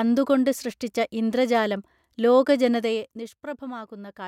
പന്തുകൊണ്ട് സൃഷ്ടിച്ച ഇന്ദ്രജാലം ലോക ജനതയെ നിഷ്പ്രഭമാകുന്ന